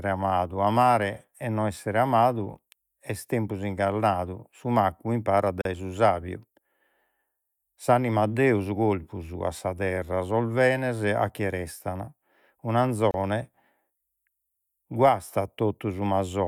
amadu, amare e non esser amadu, est tempus su maccu imparat dai su sabiu. S’anima a Deus, su corpus ad sa terra, sos benes a chie restan, unu anzone guastat totu su